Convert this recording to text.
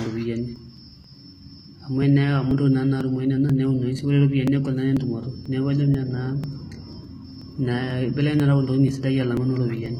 iropiyiani amu intokiting naa naatumoyu nena neunoyu sii negol sii entumoto neeku kajo nanu enaa ina kibelekenyata oontokiting apa esidai.